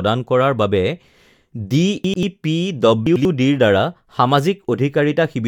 প্ৰদান কৰাৰ বাবে ডিইপিডব্লিউডিৰ দ্বাৰা সমাজিক অধিকাৰিতা